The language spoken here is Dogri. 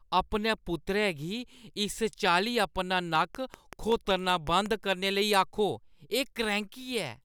अपने पुत्तरै गी इस चाल्ली अपना नक्क खोत्तरना बंद करने लेई आखो। एह् क्रैंह्‌की ऐ।